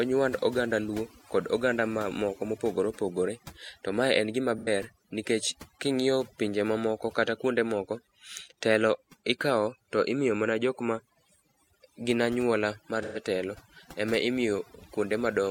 onywand oganda luo kod oganda moko mopogore opogore. To mae en gima ber nikech king'iyo pinje mamoko kata kuonde moko telo ikawo to imiyo mana jok ma gin anyuola mar jatelo ema imiyo kuonde madongo.